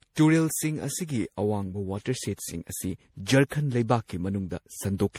ꯇꯨꯔꯦꯜꯁꯤꯡ ꯑꯁꯤꯒꯤ ꯑꯋꯥꯡꯕ ꯋꯥꯇꯔꯁꯦꯗꯁꯤꯡ ꯑꯁꯤ ꯓꯥꯔꯈꯟꯗ ꯂꯩꯕꯥꯛꯀꯤ ꯃꯅꯨꯡꯗ ꯁꯟꯗꯣꯛꯂꯤ꯫